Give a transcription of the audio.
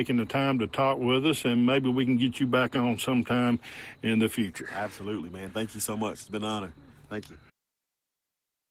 the time to talk with us, and maybe we can get you back on sometime in the future. Absolutely, man. Thank you so much. It's been an honor. Thank you.